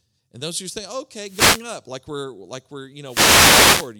And those who say, okay, going up, like we're like we're you know worshiping the Lord.